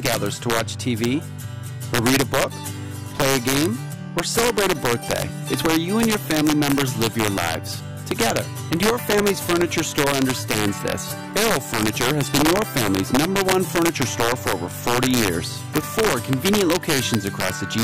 gathers to watch TV, or read a book, play a game, or celebrate a birthday. It's where you and your family members live your lives together. And your family's furniture store understands this. Arrow Furniture has been your family's number one furniture store for over 40 years, with four convenient locations across the